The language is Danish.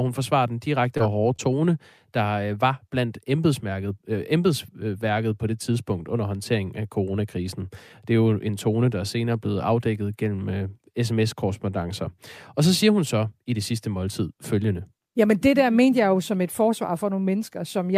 hun forsvarer den direkte og hårde tone, der øh, var blandt embedsmærket, øh, embedsværket på det tidspunkt under håndteringen af coronakrisen. Det er jo en tone, der er senere er blevet afdækket gennem sms-korrespondencer. Og så siger hun så i det sidste måltid følgende. Jamen det der mente jeg jo som et forsvar for nogle mennesker, som